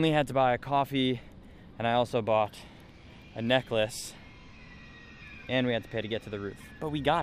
had to buy a coffee, and I also bought a necklace, and we had to pay to get to the roof. But we got